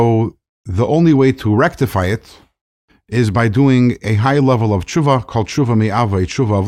so the only way to rectify it is by doing a high level of tshuva called tshuva me'ava, a tshuva of